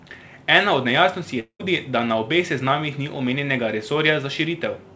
Ena od nejasnosti tudi, da na obeh seznamih ni omenjenega resorja za širitev.